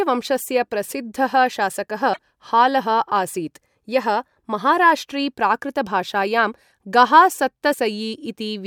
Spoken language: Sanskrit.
वंशस्य प्रसिद्धः शासकः हालः आसीत्, यः महाराष्ट्रीप्राकृतभाषायां गाहासत्तसई इति